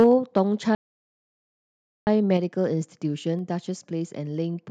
Old Thong Chai Medical Institution Duchess Place and Leng